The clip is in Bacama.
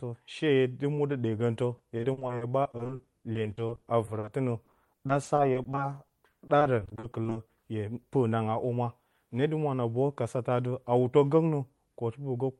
she ye dɨ muɗə ɗegəntə hye dɨ mo hye ɓa ɨl iyentə a vɨratɨnə ɗa sa hye ɓa ɗaran gəkələ hye pɨrnanga a humwa hɨne dɨ mwa na boyu ka sata tɨ awutə gəngnə